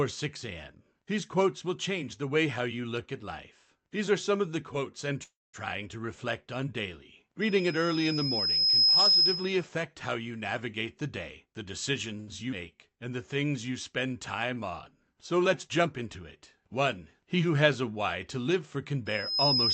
6 a.m. These quotes will change the way how you look at life. These are some of the quotes I'm trying to reflect on daily. Reading it early in the morning can positively affect how you navigate the day, the decisions you make, and the things you spend time on. So let's jump into it. 1. He who has a why to live for can bear almost anyhow.